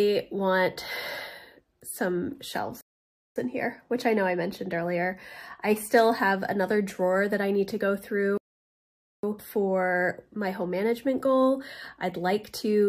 want some shelves in here, which I know I mentioned earlier. I still have another drawer that I need to go through for my home management goal. I'd like to